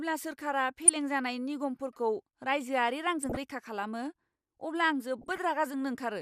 जेब्ला सोरखारा फेलें जानाय निगमफोरखौ राइजोआरि रांजों रैखा खालामो, अब्ला आं जोबोद रागा जोंनो ओंखारो।